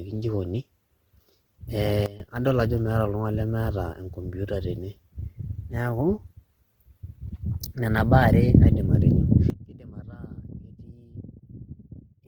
iji ikoni, eee adol ajo meeta oltungani lemeeta e computer tene, neeku, kidim ataa